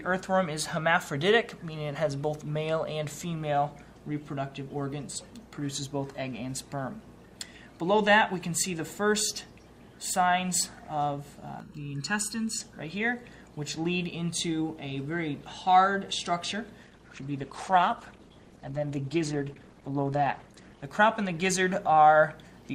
earthworm is hermaphroditic, meaning it has both male and female reproductive organs, produces both egg and sperm. Below that, we can see the first signs of uh, the intestines right here, which lead into a very hard structure, which would be the crop, and then the gizzard below that. The crop and the gizzard are the